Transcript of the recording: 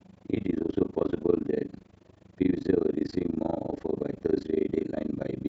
it is also possible that Pfizer will receive more offer by Thursday deadline by